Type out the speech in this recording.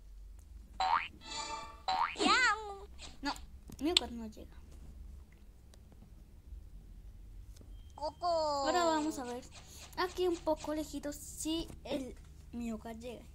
No, Miocat no llega. Ahora vamos a ver aquí un poco lejitos si el Miocat llega.